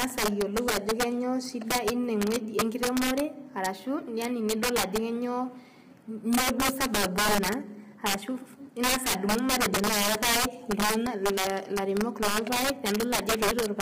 Ing'as ayiolou ajo kainyioo shida inewueji enkiremore arashu nidol ajo kainyioo duo sababu ina ashu ing'as adumu matejo naai irpaek ilairemok lorpaek tenidol ajo etoito